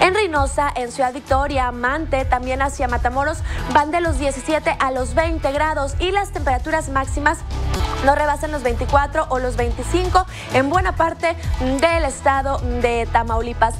en Reynosa, en Ciudad Victoria, Mante, también hacia Matamoros, van de los 17 a los 20 grados y las temperaturas máximas no rebasan los 24 o los 25 en buena parte del estado de Tamaulipas.